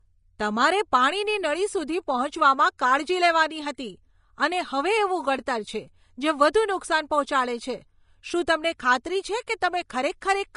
તમારે પાણીની નળી સુધી પહોંચવામાં કાળજી લેવાની હતી અને હવે એવું ગળતર છે, જે વધુ નુકસાન પહોંચાડે છે! શું તમને ખાતરી છે કે તમે એક ખરેખર